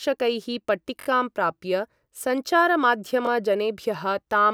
आरक्षकैः पट्टिकां प्राप्य संचारमाध्यम जनेभ्यः तां